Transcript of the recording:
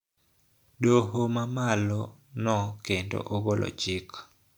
Doho ma malo no kendo ogolo chik